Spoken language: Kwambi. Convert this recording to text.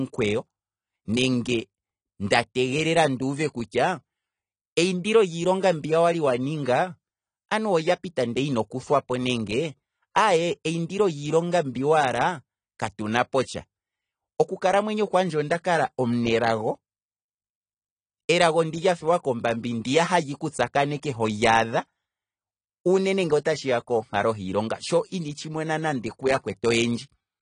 momukweyo, nenge nda tegelela nduuve kutya eyindilo lyiilonga mbiya wali waninga, anuwa olya pita ndele ino kuthwapo nenge aye eyindilo lyiilonga mbi waala, katu napo tsha, oku kalamwenyo kwandje onda kala omunelago, elago ndiya lyathewa kombambi hali ku tsakaneneke ho lyaadha, unene ngoo ta tshiya konkalo hiilonga sho inii tshimona nande kuya kwetu oyendji,